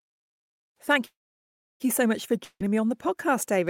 Thank you so much for joining me on the podcast, David.